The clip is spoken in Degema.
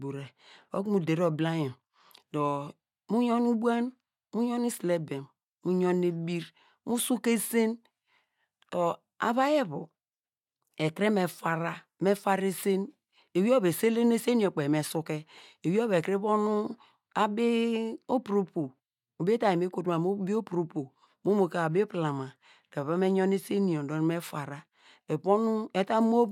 gbora okunu mu der obilainy yor, dor mu yon ubuan, mu yon isilebem, mu yon eber, mu suke esen dor evu, ekuru me fara a, mu far esen, ewey ovu esele nu esen yor kpeyi me suke, ewey ovu ekuru von nu abi opuropo. Mo mo ka abi upilama evo me yon esen yor der nu me fara dor eta mar